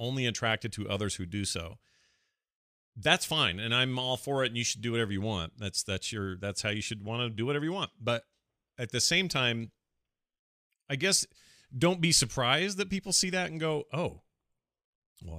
only attracted to others who do so that's fine and i'm all for it and you should do whatever you want that's that's your that's how you should want to do whatever you want but at the same time i guess don't be surprised that people see that and go oh well